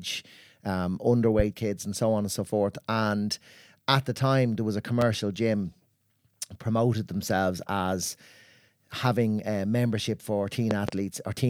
um, underweight kids, and so on and so forth. And at the time, there was a commercial gym promoted themselves as having a membership for teen athletes or